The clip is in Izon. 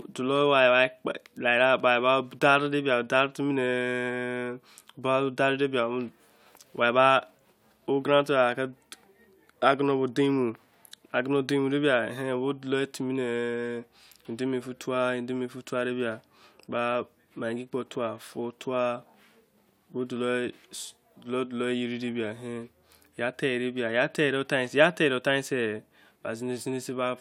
do-wi daritim-ne whi grondnut oil ke dimene doo. timi idemoju thoya. fru ruwa dolo dolo yeri yeri. ya jei de taise